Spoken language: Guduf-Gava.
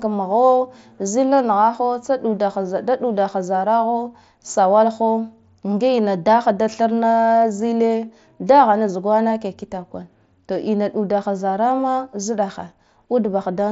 ka muha zila nahaho tsa ɗuda daɗuda ha zaraha sawalaho ngina da ha da tharna zile dahane zugwana ke kitakwane to ina ɗudaha zaraha ma zɗahe ude baha da